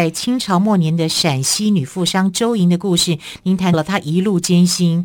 清朝末年的陕西女富商周莹的故事，您谈了她一路艰辛。